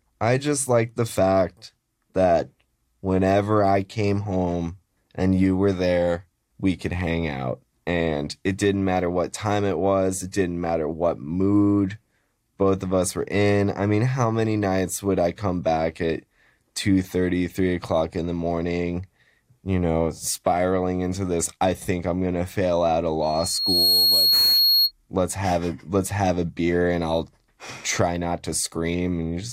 I just like the fact that whenever I came home and you were there, we could hang out. And it didn't matter what time it was, it didn't matter what mood both of us were in. I mean, how many nights would I come back at 2 30, 3 o'clock in the morning? you know, spiraling into this. I think I'm going to fail out of law school. Let's let's have a let's have a beer and I'll try not to scream and you just